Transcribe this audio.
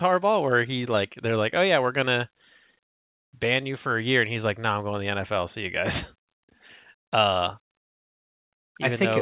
Harbaugh where he like they're like, "Oh yeah, we're going to ban you for a year." And he's like, "No, nah, I'm going to the NFL. See you guys." Uh even I think though,